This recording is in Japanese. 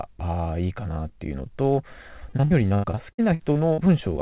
あいいかなっていうのと、何よりなんか好きな人の文章